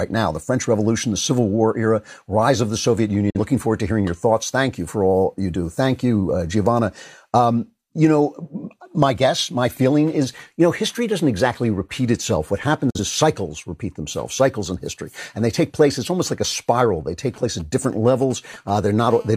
right now? The French Revolution, the Civil War era, rise of the Soviet Union. Looking forward to hearing your thoughts. Thank you for all you do. Thank you, uh, Giovanna. Um, you know, my guess, my feeling is, you know, history doesn't exactly repeat itself. What happens is cycles repeat themselves, cycles in history, and they take place. It's almost like a spiral. They take place at different levels. Uh, they're not. They